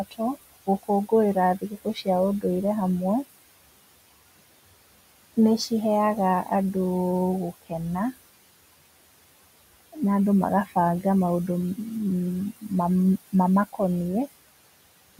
gũkũngũĩra thigũkũ cia ũndũire hamwe, nĩciheaga andũ gũkena, na andũ magabanga maũndũ ma mamakoniĩ,